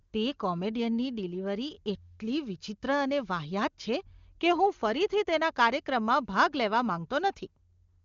તે કોમેડિયનની ડિલિવરી એટલી વિચિત્ર અને વાહિયાત છે કે હું ફરીથી તેના કાર્યક્રમમાં ભાગ લેવા માંગતો નથી.